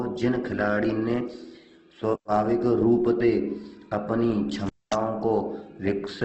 जिन खिलाड़ियों ने स्वाभाविक रूप ते अपनी क्षमताओ को विकसित